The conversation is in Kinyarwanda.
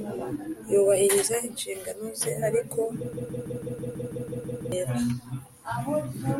Yubahiriza inshingano ze ariko